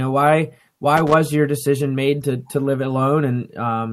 know, why why was your decision made to to live alone, and um,